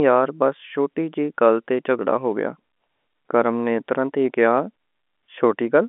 یار، بس چھوٹی جی گل تے جھگڑا ہو گیا۔ چھوٹی گل